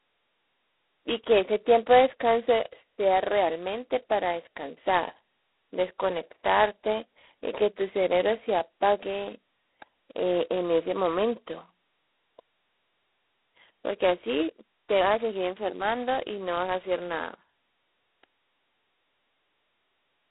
y que ese tiempo de descanso sea realmente para descansar, desconectarte y que tu cerebro se apague eh, en ese momento, porque así te vas a seguir enfermando y no vas a hacer nada.